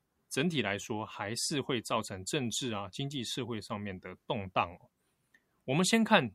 整体来说还是会造成政治啊、经济社会上面的动荡哦。我们先看